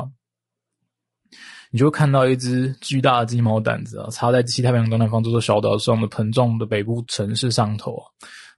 你就看到一只巨大的金毛掸子啊，插在西太平洋东南方这座小岛上的膨胀的北部城市上头。啊。